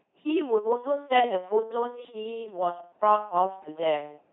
he would also send the photos he was proud of to them